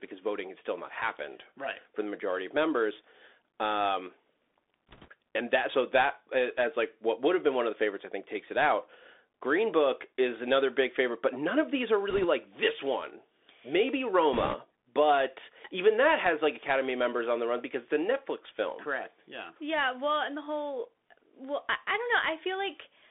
because voting has still not happened right for the majority of members. Um, and that so that uh, as like what would have been one of the favorites I think takes it out. Green Book is another big favorite, but none of these are really like this one. Maybe Roma, but even that has like Academy members on the run because it's a Netflix film. Correct. Yeah. Yeah. Well, and the whole well, I, I don't know. I feel like